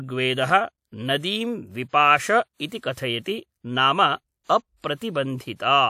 ऋग्वेदः नदीं विपाश इति कथयति, नाम अप्रतिबन्धिता।